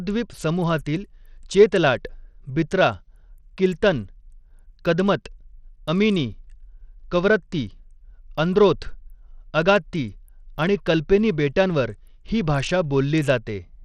समूहातील चेतलाट, बितरा, किल्तन, कदमत, अमिनी, कवरत्ती, अंद्रोथ, अगात्ती आणि कल्पेनी बेटांवर ही भाषा बोलली जाते.